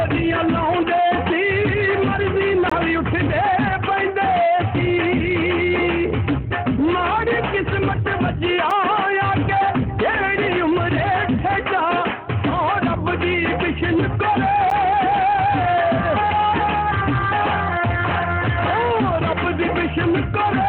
Rab di bishm